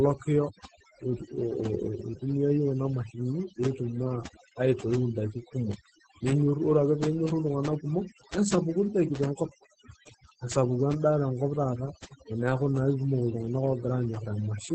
olokiyo oitumiayie kuna imashinini peetum aiitiyiu indaki kumok nenyoru ore ake peenyoru ltunganak kumok nesapuku indaki te nkop, nesapuku endaa te nkop taata, teneaku naa kekumok ltungana oogira anyoraa imashini